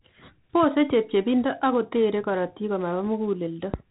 Bose chepchepindab akoter korotik komaba muguleldo